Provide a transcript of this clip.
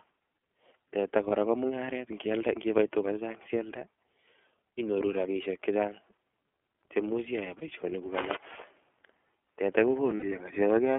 teta kora ko mung'aret, ng'ialde, ng'ibai tuga chechang' sialde, inyoru rabishiek chechang' che imuch iae boisonikuk. Teta kogonu chego, chego